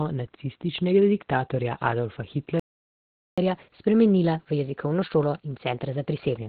nacističnega diktatorja Adolfa Hitlerja spremenila v jezikovno šolo in center za priseljence.